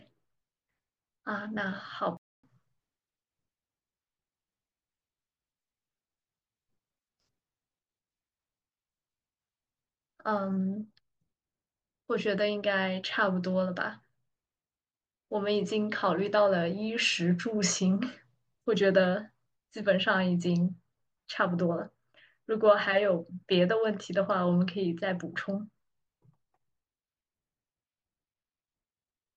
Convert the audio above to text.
啊，那好吧，嗯，我觉得应该差不多了吧。我们已经考虑到了衣食住行，我觉得基本上已经差不多了。如果还有别的问题的话，我们可以再补充。